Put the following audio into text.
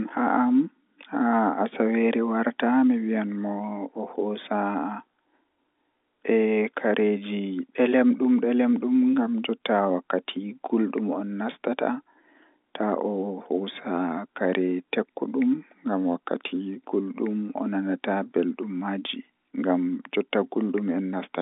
njulɓe yaha ngoo, mi hiɓa mo yaru huwdi ka heɓde leɓɓe waɗuɗi. So waɗiɗo jamma e mbanni, mi ɗoowi mo dow mawniraaji e saareje ɗowri. So ɗuuɗi puccu, ɗum fow fayii minirɗo feere wujje sarii e winndina. So gorko njulɓe waɗɗi njammu mbulaare, waɗiima leɓɓe waɗata